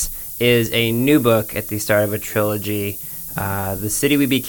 is a new book at the start of a trilogy. Uh, the City We